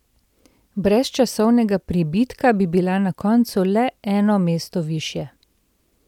Brez časovnega pribitka bi bila na koncu le eno mesto višje.